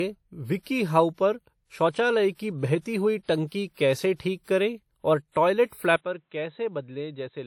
wikiHow पर शौचालय की बहती हुई टंकी कैसे ठीक करें और टॉयलेट फ़्लैपर कैसे बदलें जैसे